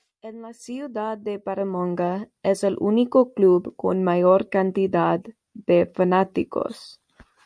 En la ciudad de "Paramonga" es el único club con mayor cantidad de fanáticos.